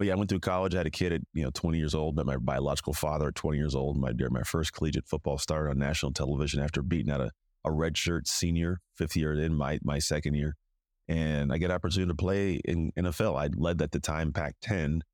but yeah, I went through college. I had a kid at you know 20 years old. Met my biological father at 20 years old. My my first collegiate football started on national television after beating out a, a redshirt senior fifth year in my my second year, and I got opportunity to play in NFL. I led at the time Pac-10